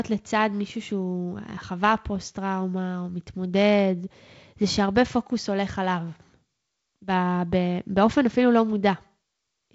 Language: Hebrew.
לצד מישהו שהוא אה, חווה פוסט-טראומה או מתמודד, זה שהרבה פוקוס הולך עליו, באופן אפילו לא מודע.